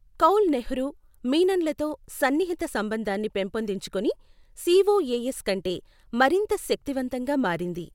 కౌల్ నెహ్రూ, మీనన్ లతో సన్నిహిత సంబంధాన్ని పెంపొందించుకుని సిఓఏఎస్ కంటే మరింత శక్తివంతంగా మారింది.